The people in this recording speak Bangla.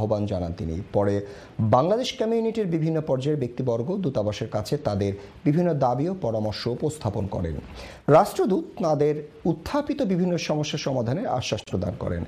আহ্বান জানান তিনি পরে বাংলাদেশ কমিউনিটির বিভিন্ন পর্যায়ের ব্যক্তিবর্গ দূতাবাসের কাছে তাদের বিভিন্ন দাবি ও পরামর্শ উপস্থাপন করেন রাষ্ট্রদূত তাদের উত্থাপিত বিভিন্ন সমস্যা সমাধানের আশ্বাস প্রদান করেন